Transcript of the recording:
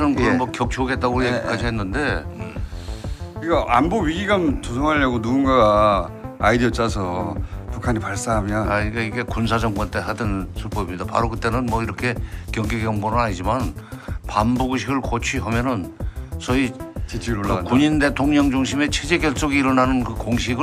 그걸 예. 뭐 격추하겠다고 예. 얘기까지 했는데 음. 이거 안보 위기감 조성하려고 누군가가 아이디어 짜서 북한이 발사하면 아 이게 이게 군사 정권 때 하던 수법입니다 바로 그때는 뭐 이렇게 경계 경보는 아니지만 반복 의식을 고취하면은 소위 지지율 그 올라간다. 그 군인 대통령 중심의 체제 결속이 일어나는 그 공식을